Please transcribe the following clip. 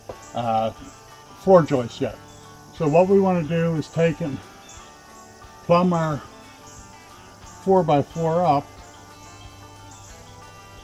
uh, floor joist yet. So what we want to do is take and plumb our 4x4 up